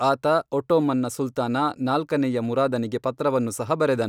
ಆತ ಒಟ್ಟೋಮನ್ನ ಸುಲ್ತಾನ, ನಾಲ್ಕನೇಯ ಮುರಾದನಿಗೆ ಪತ್ರವನ್ನು ಸಹ ಬರೆದನು.